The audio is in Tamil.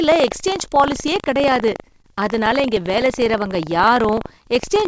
எக்ஸ்சேஞ்ச் பாலிசியே கிடையாது, அதனால இங்க வேலை செய்றவங்க யாரும் எக்ஸ்சேஞ்ச்